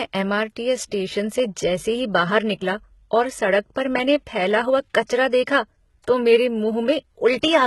MRTS. Station से जैसे ही बाहर निकला और सड़क पर मैंने फैला हुआ कचरा देखा तो मेरे मुँह में उल्टी आ